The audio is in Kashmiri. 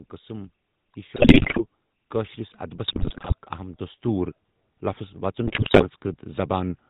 قٕسٕم یہِ شٲعِری چھُ کٲشُر اَدَبس منٛز اَكھ اہم دستوٗر لفظ وَژن چھُ سَنٛسکرِت زَبان